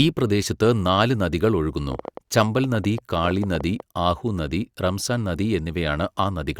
ഈ പ്രദേശത്ത് നാല് നദികൾ ഒഴുകുന്നു. ചമ്പൽ നദി, കാളി നദി, ആഹു നദി, റംസാൻ നദി എന്നിവയാണ് ആ നദികൾ.